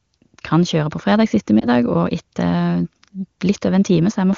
kan kjøre på fredags ettermiddag, og etter litt over en time så er vi